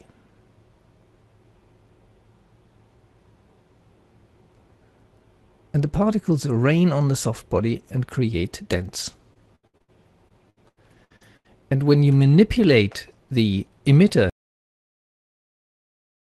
And the particles rain on the soft body and create dents. And when you manipulate the emitter